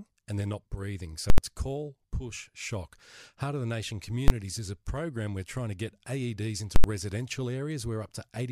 and they're not breathing. So it's call push shock. Heart of the Nation Communities is a program we're trying to get AEDs into residential areas where up to